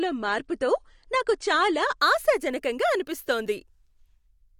మార్పుతో నాకు చాలా ఆశాజనకంగా అనిపిస్తోంది.